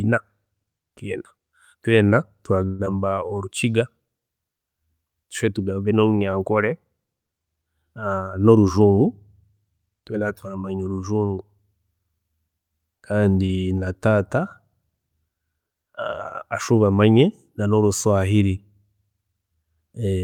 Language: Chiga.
ina, nka ina, tweena turagamba orukiga, tushube tugambe norunyankore, norujungu, twena turamanya orujungu kandi na taata ashube amanye n'orushwahiri,